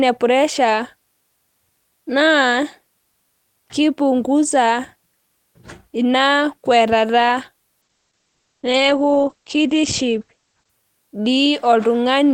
e pressure naa kipunguza Ina kwetata. neeku kitiship dii oltungani